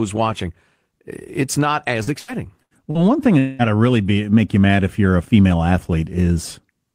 watching. It's not as exciting. Well, one thing to really be make you mad if you're a female athlete is,